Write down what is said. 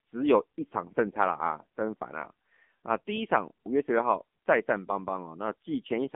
只有一场胜差了啊，真烦啊！啊，第一场五月十六号再战邦邦哦，那继前一场